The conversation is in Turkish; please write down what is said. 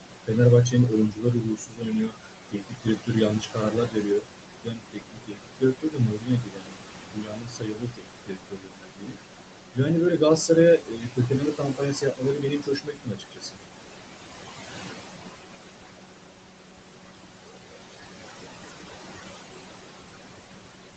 Fenerbahçe'nin oyuncuları ruhsuz oynuyor. Teknik direktörü yanlış kararlar veriyor. Bir tane tek, bu teknik direktör de Mourinho gibi hani dünyanın sayılı teknik direktörlerinden biri. Ve hani böyle Galatasaray'a e, kötüleme kampanyası yapmaları benim hiç hoşuma gitmiyor açıkçası.